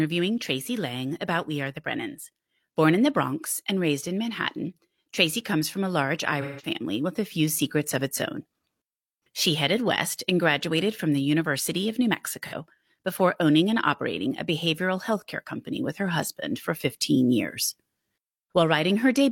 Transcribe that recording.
interviewing Tracey Lange about We Are the Brennans. Born in the Bronx and raised in Manhattan, Tracy comes from a large Irish family with a few secrets of its own. She headed west and graduated from the University of New Mexico before owning and operating a behavioral healthcare company with her husband for 15 years. While writing her debut